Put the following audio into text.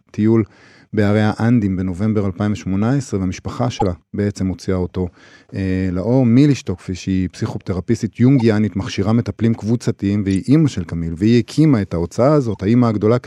טיול בערי האנדים בנובמבר 2018, והמשפחה שלה בעצם הוציאה אותו אה, לאור. מילי שטוקפיש היא פסיכותרפיסטית יונגיאנית, מכשירה מטפלים קבוצתיים, והיא אימא של קמיל, והיא הקימה את ההוצאה הזאת, האימא הגדולה,